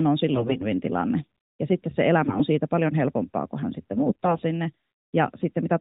on silloin win-win tilanne. Ja sitten se elämä on siitä paljon helpompaa, kun hän sitten muuttaa sinne. Ja sitten mitä